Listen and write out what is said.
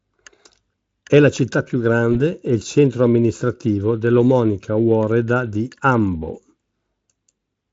È la città più grande e il centro amministrativo dell'omonima woreda di "Ambo".